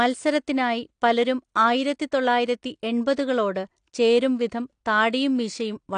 മത്സരത്തിനായി പലരും ആയിരത്തി തൊള്ളായിരത്തി എണ്‍പതുകളോട് ചേരുംവിധം താടിയും മീശയും